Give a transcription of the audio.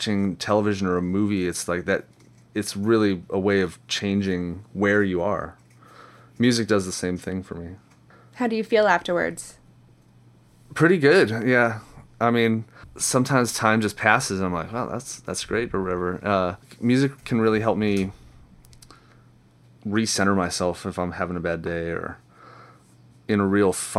watching television or a movie. It's like that. It's really a way of changing where you are. Music does the same thing for me. How do you feel afterwards? Pretty good, yeah. I mean, sometimes time just passes. And I'm like, wow, that's that's great or whatever. Uh, music can really help me recenter myself if I'm having a bad day or in a real funk,